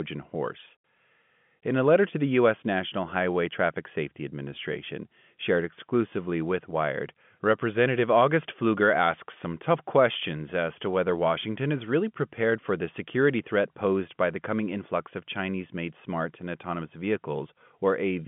horse. In a letter to the U.S. National Highway Traffic Safety Administration, shared exclusively with Wired, Representative August Pfluger asks some tough questions as to whether Washington is really prepared for the security threat posed by the coming influx of Chinese made smart and autonomous vehicles, or